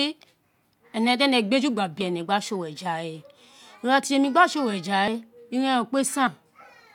ene di are gbe eju gba ba iyene gba so wo eja we, ira ti yemi gba so wo eja we ira eren o kpe san